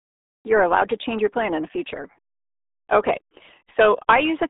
you're allowed to change your plan in the future. Okay. So I use a